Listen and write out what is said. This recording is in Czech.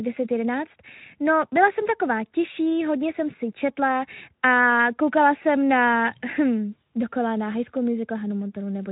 10-11? No, byla jsem taková těžší, hodně jsem si četla a koukala jsem na... Hm, dokola na High School Musical Hanu Montanu nebo